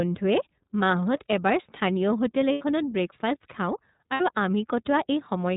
বন্ধুৱে মাহত এবাৰ স্থানীয় হোটেল এখনত ব্ৰে'কফাষ্ট খাওঁ আৰু আমি কটোৱা এই